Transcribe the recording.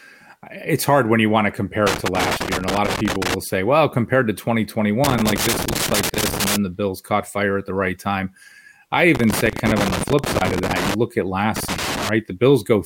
it's hard when you want to compare it to last year. And a lot of people will say, well, compared to 2021, like this looked like this. And then the Bills caught fire at the right time. I even say, kind of on the flip side of that, you look at last season, right? The Bills go